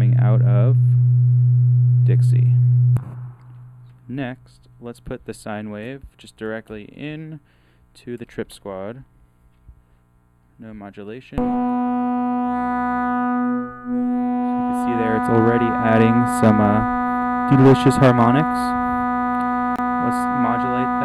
coming out of Dixie. Next, let's put the sine wave just directly in to the TripsQuad. No modulation. it's already adding some uh, delicious harmonics. Let's modulate